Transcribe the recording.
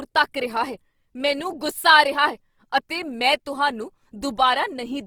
ਧੱਕ ਰਿਹਾ ਹੈ। ਮੈਨੂੰ ਗੁੱਸਾ ਆ ਰਿਹਾ ਹੈ ਅਤੇ ਮੈਂ ਤੁਹਾਨੂੰ ਦੁਬਾਰਾ, ਨਹੀਂ